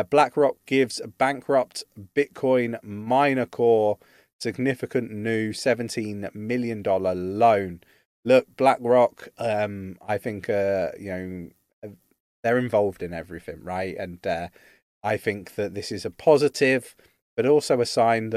BlackRock gives bankrupt Bitcoin miner core significant new $17 million loan. Look, BlackRock, um, I think, uh, you know, uh, they're involved in everything, right? And uh, I think that this is a positive, but also a sign